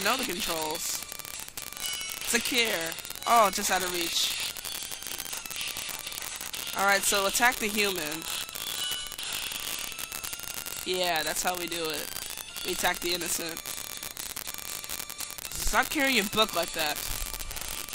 know the controls. Zaker. Oh, just out of reach. Alright, so attack the human. Yeah, that's how we do it. We attack the innocent. Stop carrying a book like that.